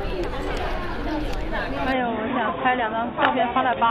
还有，我想拍两张照片发在吧